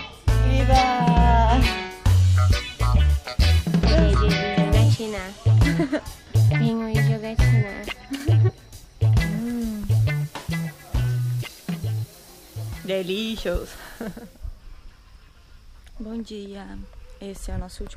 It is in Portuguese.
Querida! Gatina. Venho e jogatina. Hum. Delicious! Bom dia! Esse é o nosso último